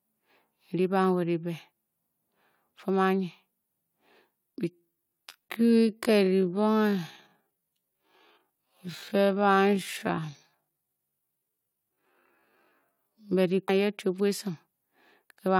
in-ri banwed e-bě fum anye bi kyu kiked ki bonghe bife banshuam mbe dikurukwu, nang ye o-chi o-bua esim, ke